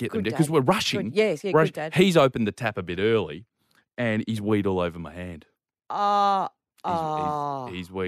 get good them because we're rushing, good. yes, yeah, good dad. He's opened the tap a bit early, and he's weed all over my hand. Ah. Uh, He's, oh. he's, ah. he's, weed